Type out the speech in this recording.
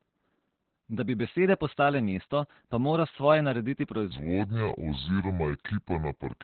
Da bi besede postale mesto, pa mora svoje narediti proizvodnja oziroma ekipa na